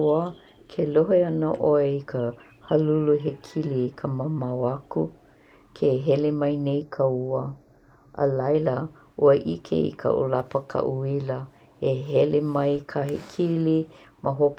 ua, ke lohe ana ʻoe i ka palulu hekili i ka mamau aku ke hele mai nei ka ua alaila ua ʻike ka ʻolapa o ka uila e hele mai ka hekili ma hope